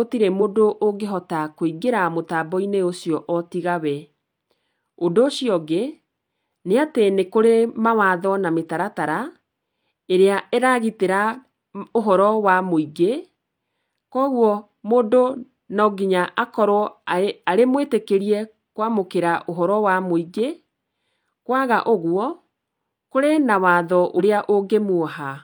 gũtirĩ mũndũ ũngĩhota kũingĩra mũtambo-inĩ ũcio o tiga we. Ũndũ ũcio ũngĩ nĩ atĩ nĩ kũrĩ mawatho na mĩtaratara ĩrĩa ĩragitĩra ũhoro wa mũingĩ kũoguo mũndũ no nginya akorwo arĩ mwĩtĩkĩrie kwamũkĩra ũhoro wa mũingĩ, kwaga ũguo kũrĩ na watho ũrĩa ũngĩmuoha.